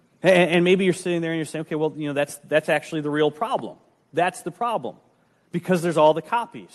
And, and maybe you're sitting there and you're saying, okay, well, you know, that's, that's actually the real problem. That's the problem because there's all the copies.